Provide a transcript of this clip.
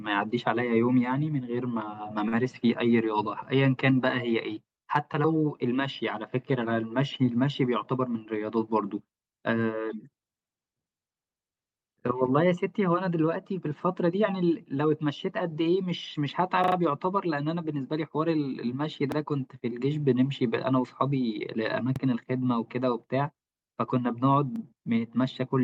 ما يعديش عليا يوم يعني من غير ما ما امارس فيه اي رياضه ايا كان بقى هي ايه حتى لو المشي على فكره انا المشي المشي بيعتبر من الرياضات برضو آه، والله يا ستي هو انا دلوقتي في الفتره دي يعني ال- لو اتمشيت قد ايه مش مش هتعب يعتبر لان انا بالنسبه لي حوار ال- المشي ده كنت في الجيش بنمشي ب- انا واصحابي لاماكن الخدمه وكده وبتاع فكنا بنقعد بنتمشى كل